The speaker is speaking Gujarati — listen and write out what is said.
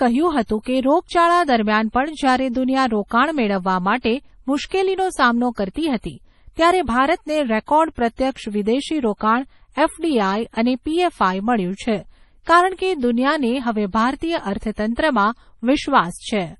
કહ્યું હતું કે, રોગચાળા દરમિયાન પણ જ્યારે દુનિયા રોકાણ મેળવવા માટે મુશ્કેલીનો સામનો કરતી હતી, ત્યારે ભારતને રેકોર્ડ પ્રત્યક્ષ વિદેશી રોકાણ એફડીઆઈ અને પીએફઆઈ મળ્યું છે, કારણ કે દુનિયાને હવે ભારતીય અર્થતંત્રમાં વિશ્વાસ છે.